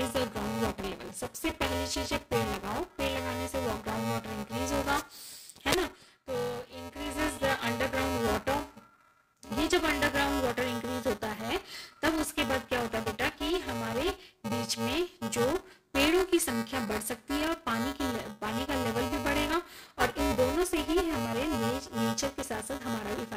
raise the ground water level सबसे पहली चीज़ है पेड़ लगाओ पेड़ लगाने से ग्राउंड वाटर इंक्रीज होगा है ना तो इंक्रीजेज द अंडरग्राउंड वाटर ये जब अंडरग्राउंड वाटर इंक्रीज होता है तब उसके बाद क्या होता है बेटा कि हमारे बीच में जो पेड़ों की संख्या बढ़ सकती है और पानी की पानी का लेवल भी बढ़ेगा और इन दोनों से ही हमारे ने, नेचर के साथ साथ हमारा भी